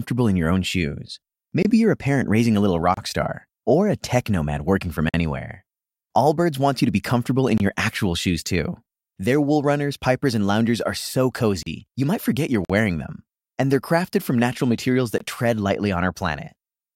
comfortable in your own shoes. Maybe you're a parent raising a little rock star or a tech nomad working from anywhere. Allbirds wants you to be comfortable in your actual shoes too. Their wool runners, pipers, and loungers are so cozy, you might forget you're wearing them. And they're crafted from natural materials that tread lightly on our planet.